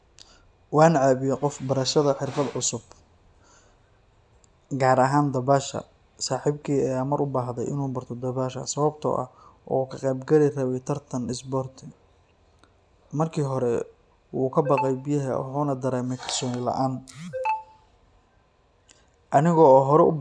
waan caawiye qof barashada xirfad cusub, gaar ahaan dabaasha, saxibkeey ayaa mar ubaahde inuu barto dabaasha sababta oo ah wuxuu ka qeyb gali rabe tartan sports ,marki hore wuu kabaqe biyaha wuxuuna dareeme kalsooni laan, anigo hore